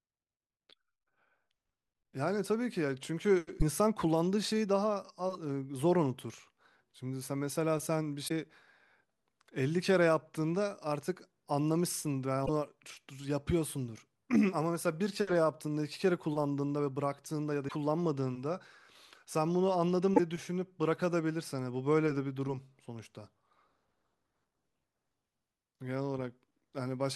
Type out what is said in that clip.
Yani tabii ki ya. Çünkü insan kullandığı şeyi daha a- e, zor unutur. Şimdi sen mesela sen bir şeyi 50 kere yaptığında artık anlamışsındır. Yani onu yapıyorsundur. Ama mesela bir kere yaptığında, iki kere kullandığında ve bıraktığında ya kullanmadığında sen bunu anladım diye düşünüp bırakabilirsin. Yani bu böyle de bir durum sonuçta. Genel olarak yani başka